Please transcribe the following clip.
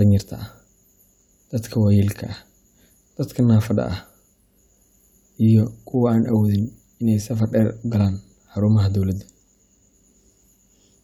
danyarta ah, dadka waayeelka ah, dadka naafada ah, iyo kuwa aan awoodin in ay safar dheer u galaan xarumaha dowladda.